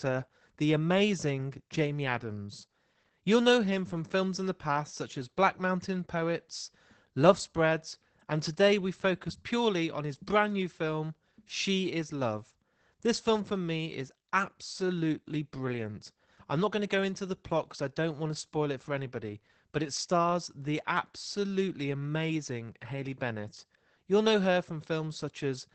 the amazing Jamie Adams. You'll know him from films in the past such as Black Mountain Poets, Love Spreads, and today we focus purely on his brand new film, She Is Love. This film for me is absolutely brilliant. I'm not going to go into the plot because I don't want to spoil it for anybody, but it stars the absolutely amazing Haley Bennett. You'll know her from films such as